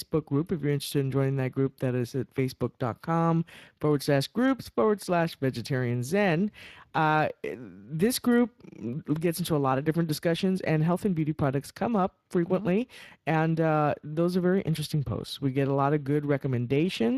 group. If you're interested in joining that group, that is at facebook.com forward slash groups forward slash vegetarian zen. Uh, this group gets into a lot of different discussions, and health and beauty products come up frequently. Mm-hmm. And uh, those are very interesting posts. We get a lot of good recommendations.